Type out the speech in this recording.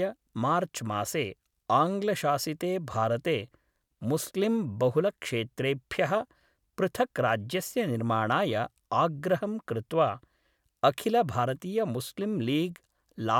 मार्चमासे आङ्ग्लशासिते भारते मुस्लिंबहुलक्षेत्रेभ्यः पृथक् राज्यस्य निर्माणाय आग्रहं कृत्वा अखिलभारतीयमुस्लिंलीग्